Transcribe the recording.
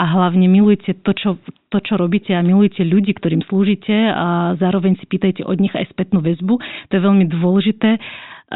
a hlavne milujte to, čo, to, čo robíte a milujte ľudí, ktorým slúžite a zároveň si pýtajte od nich aj spätnú väzbu. To je veľmi dôležité eh,